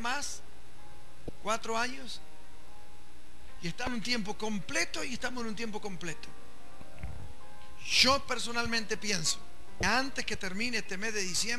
más, cuatro años. Y estamos en un tiempo completo y estamos en un tiempo completo. Yo personalmente pienso antes que termine este mes de diciembre